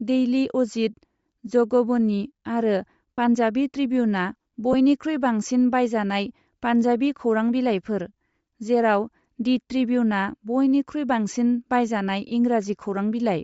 Daily Ajit, Jagbani आरो पान्जाबी ट्रिबिउनआ बयनिख्रुइ बांसिन बायजानाय पान्जाबी खौरां बिलाइफोर, जेराव दि ट्रिबिउनआ बयनिख्रुइ बांसिन बायजानाय इंराजि खौरां बिलाइ।